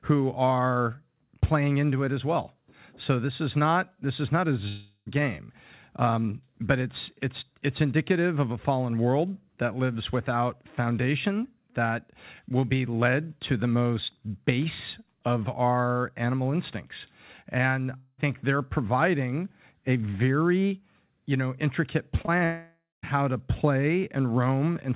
who are playing into it as well. So this is not this is not a zero game, um, but it's it's it's indicative of a fallen world that lives without foundation that will be led to the most base of our animal instincts, and think they're providing a very you know, intricate plan how to play and roam and